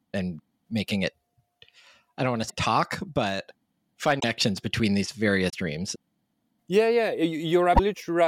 and making it, I don't want to it talk, but finding connections between these various streams. Yeah, yeah, you're absolutely